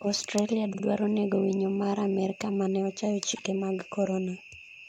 Australia dwaro nego winyo mar amerka mane ochayo chike mag korona